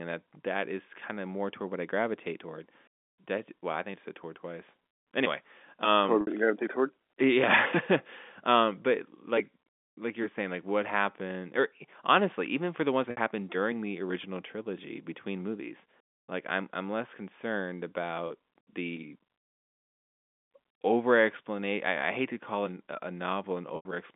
and that that is kind of more toward what I gravitate toward. That well, I think I said toward twice. Anyway, um, toward what you gravitate toward yeah um but like like you were saying like what happened or honestly even for the ones that happened during the original trilogy between movies like i'm i'm less concerned about the over explanation I, I, hate to call an, a novel an over